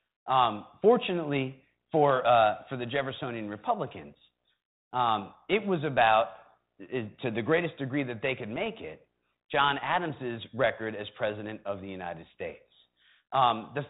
Um, fortunately for, uh, for the Jeffersonian Republicans, um, it was about, to the greatest degree that they could make it, John Adams's record as president of the United States. Um, the